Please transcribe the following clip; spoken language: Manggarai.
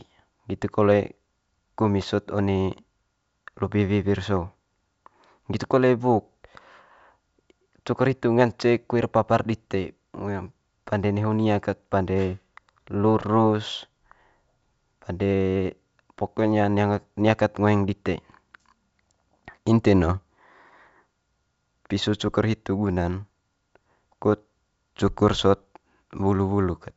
nggitu kole kumis sot one lupi wiwir so. Nggitu kole wuk, cukur hitu ngance kuir papar dite ngoeng pande neho nia kat pande lurus, pande pokonya nia kat ngoeng dite. inti'n ne piso cukur hitu guna'n kut cukur sot wulu wulu ket